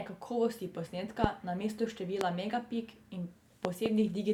kakovosti posnetka namesto števila megapik in posebnih